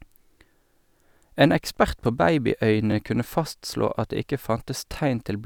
En ekspert på babyøyne kunne fastslå at det ikke fantes tegn til